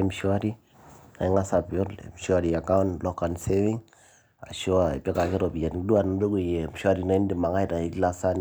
mshwari naa ing'as abol mshwari account lock and savings arashua ipik ake iropiyiani duo enaduo wueji e mshwari naindim ake aitai kila saa